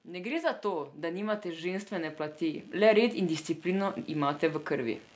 Ne gre za to, da nimate ženstvene plati, le red in disciplino imate v krvi.